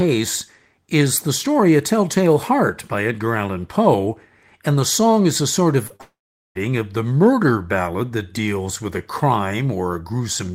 Case is the story A Telltale Heart by Edgar Allan Poe, and the song is a sort of updating of the murder ballad that deals with a crime or a gruesome